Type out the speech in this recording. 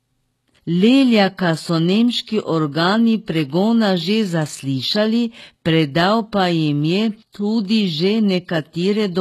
Leljaka so nemški organi pregona že zaslišali, predal pa jim je tudi že nekatere